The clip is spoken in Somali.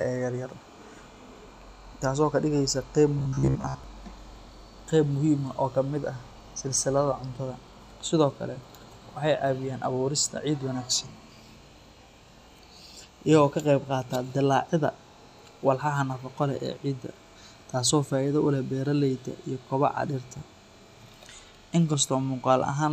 ee yaryar, taasoo ka dhigaysa qayb muhiim ah oo ka mid ah silsiladda cuntada. Sidoo kale, waxay caawiyaan abuurista ciid wanaagsan, iyagoo ka qeyb qaata dillaacidda walxaha nafaqo leh ee ciidda, taasoo faa’iido u leh beeraleyda iyo kobaca dhirta. Inkastoo muuqaal ahaan